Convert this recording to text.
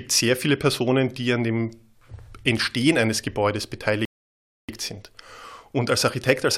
gibt sehr viele Personen, die an dem Entstehen eines Gebäudes beteiligt sind. Und als Architekt, als